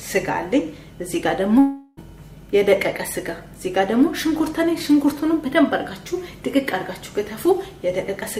ስጋ አለኝ። እዚህ ጋር ደግሞ የደቀቀ ስጋ እዚህ ጋር ደግሞ ሽንኩርት ነኝ። ሽንኩርቱንም በደንብ አርጋችሁ ድቅቅ አርጋችሁ ከተፉ። የደቀቀ ስጋ